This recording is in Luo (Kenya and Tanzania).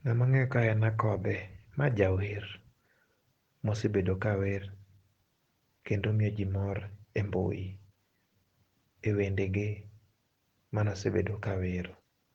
Jomang'eyo ka en Akodhee ma jawer, mosebedo ka wer, kendo miyo ji mor e mbui, e wendege monosebedo kawer